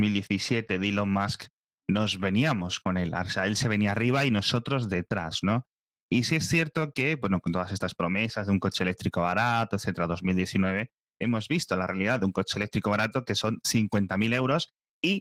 de Elon Musk, nos veníamos con él. O sea, él se venía arriba y nosotros detrás, ¿no? Y sí es cierto que, bueno, con todas estas promesas de un coche eléctrico barato, etc., 2019, hemos visto la realidad de un coche eléctrico barato que son 50.000 euros y